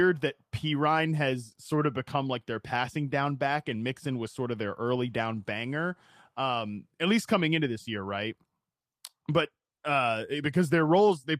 that Perine has sort of become like their passing down back, and Mixon was sort of their early down banger, um, at least coming into this year, right? But uh, eh, because their roles they